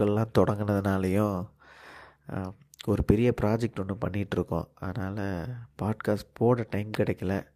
ஷோக்கள்லாம் தொடங்கினதுனாலையும் uh, ஒரு பெரிய project ஒன்று பண்ணிகிட்ருக்கோம் அதனால் பாட்காஸ்ட் போட டைம் கிடைக்கல